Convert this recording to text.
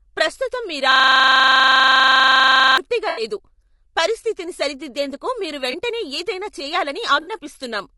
ప్రస్తుతం మీ తృప్తిగా లేదు, పరిస్థితిని సరిదిద్దేందుకు మీరు వెంటనే ఏదైనా చెయ్యాలని ఆజ్ఞాపిస్తున్నాం.